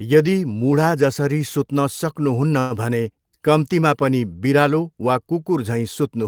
यदि मुढा जसरी सुत्न सक्नुहुन्न भने कम्तीमा पनि बिरालो वा कुकुरझैँ सुत्नुहोस्।